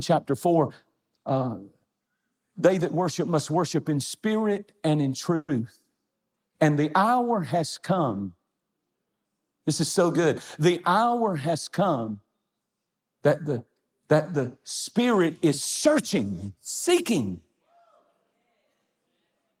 chapter 4, uh, they that worship must worship in spirit and in truth. And the hour has come. This is so good. The hour has come that the, that the Spirit is searching, seeking.